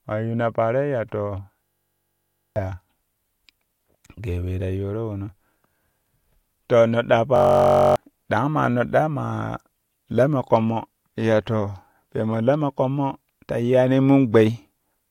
Maa yuuna paaroi ya to yaa gee we ta yooro wono to noɗɗaa dang ma noɗɗaa maa la me ƙommo ya to la me ƙommo yiyani